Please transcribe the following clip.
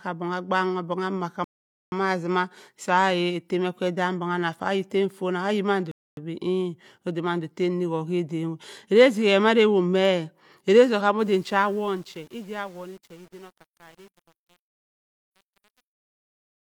bong a akpu wa bong a makka mazima saa ettem ekke odam bong anna afa ayi fa ntonna ayi mando odi ooo odamando da sinko k’edan-o erazi ke mado owowa me erazi oham edan cha awoni che idaa awon che adan cha awonche eda owonni che kaden oka-ka era-zi koo abang he ahok danni amma ben bo kam erazi